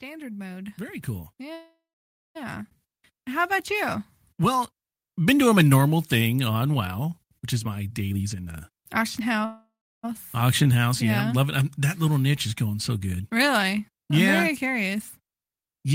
standard mode. Very cool. Yeah. How about you? Well, been doing my normal thing on WoW, which is my dailies and uh, auction house. Auction house, yeah, yeah. love it. I'm, that little niche is going so good. Really? I'm yeah. Very curious.